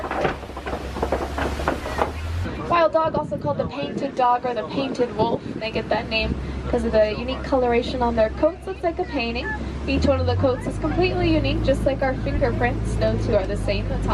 Wild dog, also called the painted dog or the painted wolf, they get that name because of the unique coloration on their coats. Looks like a painting. Each one of the coats is completely unique, just like our fingerprints. No two are the same, that's how